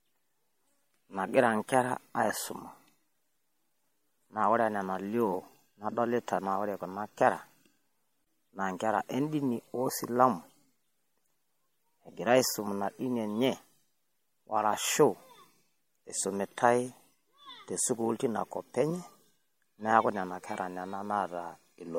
nagira nkera aisuma. Naa ore enaa enalio nadolita naa ore kuna kera naa nkera e dini oo silamu. Egira aisum ina dini enye arashu isumitai te sukuul teina kop enye niaku nena kera nena naata